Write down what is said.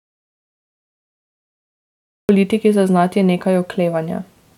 politiki zaznati nekaj oklevanja.